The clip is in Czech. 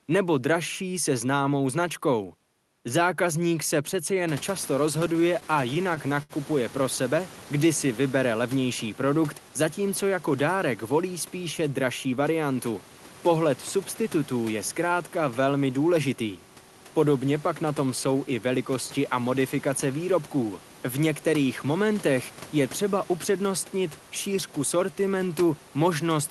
nebo dražší se známou značkou. Zákazník se přece jen často rozhoduje a jinak nakupuje pro sebe, kdy si vybere levnější produkt, zatímco jako dárek volí spíše dražší variantu. Pohled substitutů je zkrátka velmi důležitý. Podobně pak na tom jsou i velikosti a modifikace výrobků. V některých momentech je třeba upřednostnit šířku sortimentu, možnost